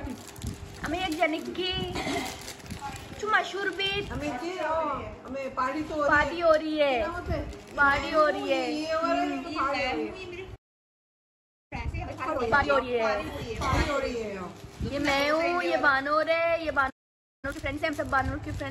Party हमें एक जने की चुमा शुरबीत हमें हाँ, हमें पार्टी तो पार्टी हो रही है पार्टी हो रही है पार्टी हो रही है हाँ। ये मैं हूँ ये बानोर है ये बानोर की फ्रेंड्स है हम सब बानोर के फ्रेंड्स